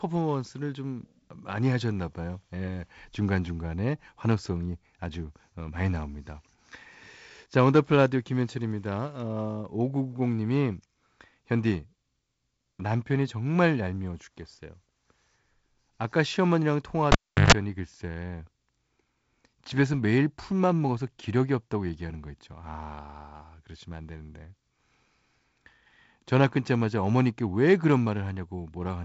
퍼포먼스를 좀 많이 하셨나 봐요. 예, 중간중간에 환호성이 아주 어, 많이 나옵니다. 자, 원더풀 라디오 김현철입니다. 어, 5990님이 현디 남편이 정말 얄미워 죽겠어요. 아까 시어머니랑 통화하던 남편이 글쎄 집에서 매일 풀만 먹어서 기력이 없다고 얘기하는 거 있죠. 아, 그러시면 안 되는데. 전화 끊자마자 어머니께 왜 그런 말을 하냐고 뭐라